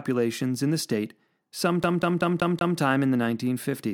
populations in the state sometime in the 1950s.